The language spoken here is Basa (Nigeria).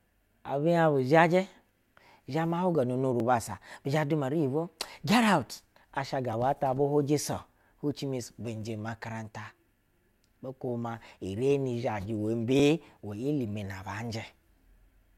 abɛ hiɛh bu zhajɛ, zhɛ ma hwuga nu unu ru bassa bi zhɛ duma rii yibwo “getront” sha ga bua ta bu hwujɛsa-o which means benjɛ makaranta. bukwubɛ ma ureni zhajɛ uwɛmbe uwɛ ilimi na baa njɛ